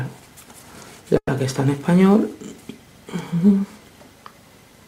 la que está en español.